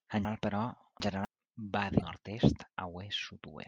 En general, però, va d'est-nord-est a oest-sud-oest.